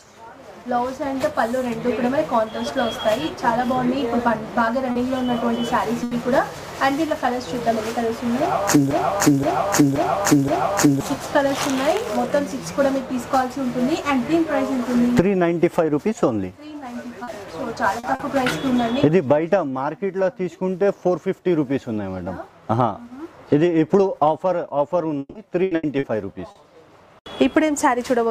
blouse and పళ్ళు రెండు కూడా మనకి కాంట్రాస్ట్లో వస్తాయి చాలా బాగున్నాయి ఇప్పుడు బాగా రన్నింగ్లో ఉన్నటువంటి శారీస్ ఇవి కూడా అండ్ దీంట్లో కలర్స్ చూద్దాం ఎన్ని కలర్స్ ఉన్నాయి ఇందులో సిక్స్ ఉన్నాయి మొత్తం సిక్స్ కూడా మీరు తీసుకోవాల్సి ఉంటుంది ప్రైస్ ఉంటుంది త్రీ ఫైవ్ రూపీస్ ఓన్లీ చాలా తక్కువ ప్రైస్ ఇది బయట మార్కెట్లో తీసుకుంటే ఫోర్ ఫిఫ్టీ రూపీస్ ఉన్నాయి మేడం ఇది ఇప్పుడు ఆఫర్ ఆఫర్ ఉన్నాయి త్రీ నైన్టీ ఫైవ్ రూపీస్ ఇప్పుడు చూడబోతున్నాం